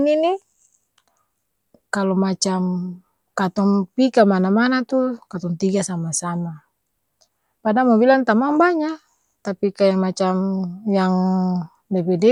ni, kalo macam katong pi ka mana-mana tu, katong tiga sama-sama, pada'l mo bilang tamang banya tapi kaya macam yang lebe